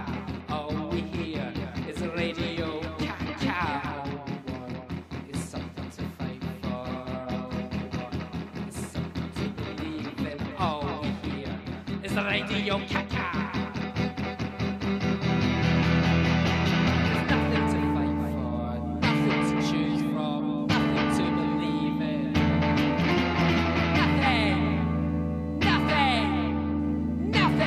All we hear is Radio Caca. It's something to fight for. It's something to believe in. All we hear is Radio Caca.